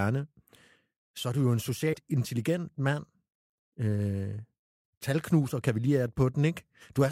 hjerne, så er du jo en socialt intelligent mand. Øh, talknuser kan vi lige have på den, ikke? Du er